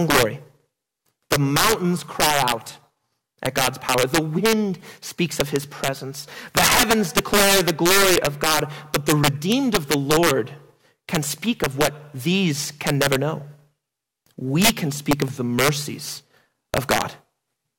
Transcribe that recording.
glory. The mountains cry out at God's power. The wind speaks of his presence. The heavens declare the glory of God, but the redeemed of the Lord can speak of what these can never know. We can speak of the mercies of God.